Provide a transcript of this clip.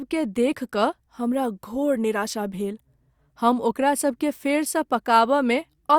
देखि कऽ हमरा घोर निराशा भेल। हम ओकरासभकेँ फेरसँ पकाबयमे